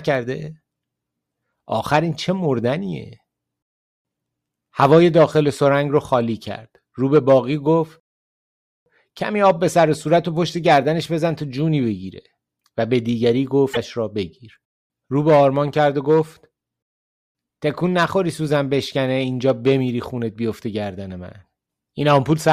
نکرده آخرین چه مردنیه هوای داخل سرنگ رو خالی کرد رو به باقی گفت کمی آب به سر صورت و پشت گردنش بزن تا جونی بگیره و به دیگری گفت دستش را بگیر رو به آرمان کرد و گفت تکون نخوری سوزن بشکنه اینجا بمیری خونت بیفته گردن من این آمپول سر